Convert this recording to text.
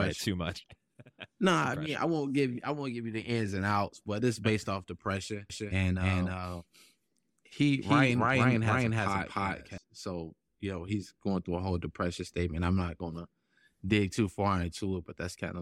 away too much? no, nah, I mean I won't give I won't give you the ins and outs, but it's based off depression and uh, he Ryan Ryan has a podcast, so you know he's going through a whole depression statement. I'm not gonna dig too far into it, but that's kind of